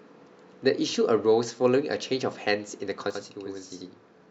the issue arose following A change of hands in the constituency